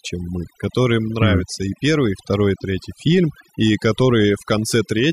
чем мы, которым нравится mm. и первый, и второй, и третий фильм, и которые в конце